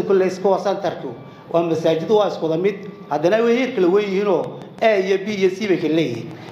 kulle iskuwa santarku waa masaajid waa iskuda a iyo b iyo c bay kala leeyihiin